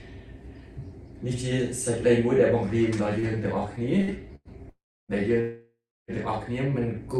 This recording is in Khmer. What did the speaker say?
នេះជាសេចក្តីមួយដែលបង្រៀនដល់យើងទាំងអស់គ្នាដែលយើងទាំងអស់គ្នាមិនគ